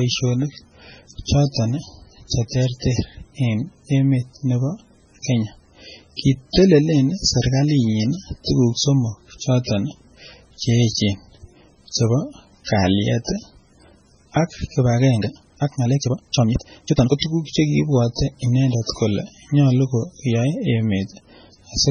boisionik choton Che terter en emet nebo Kenya kitelelen serkalinyin tuguk somok choton Che echen chebo kalyet ak kibagenge ak ngalek chebo chomiet chuto ko tuguk Che kiibwote inendet kole nyolu ko yoe emet